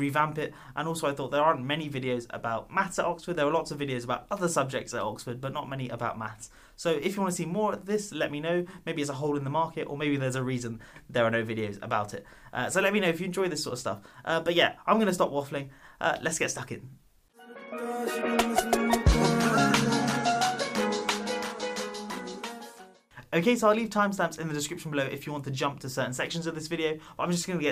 revamp it, and also I thought there aren't many videos about maths at Oxford. There are lots of videos about other subjects at Oxford, but not many about maths. So if you want to see more of this, let me know. Maybe it's a hole in the market, or maybe there's a reason there are no videos about it. Uh, so let me know if you enjoy this sort of stuff. Uh, but yeah, I'm going to stop waffling. Uh, let's get stuck in. Okay, so I'll leave timestamps in the description below if you want to jump to certain sections of this video. I'm just going to get